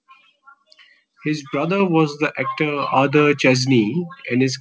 His brother was the actor Arthur Chesney and his